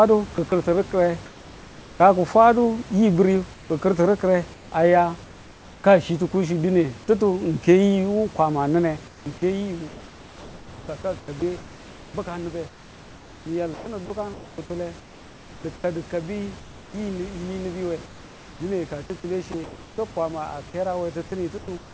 fwadu, ki̱ kirtunu ki̱re. ka ku fwadu yi biri ki̱ kirti̱nu kere a ya ka chi ti̱kusi dine ti̱ttu ng ke yi wu kwama a ninne ng ke yimo. mu mun kaka kabe bukan nube miyal ki̱nin dukan kutule ni kabu kabi yini ini nubu we dine ka ti̱ttile chi ti̱ Kwama a kera we ti̱ttinitutu